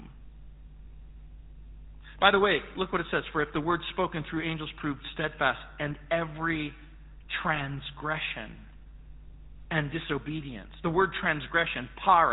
By the way, look what it says For if the word spoken through angels proved steadfast, and every transgression and disobedience, the word transgression,